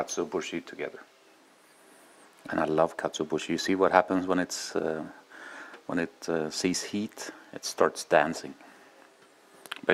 katsuobushi together. And I love katsuobushi. You see what happens when it's uh, when it uh, sees heat? It starts dancing.